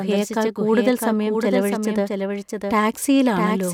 സന്ദർശിച്ച ഗുഹയേക്കാൾ കൂടുതൽ സമയം ചെലവഴിച്ചത്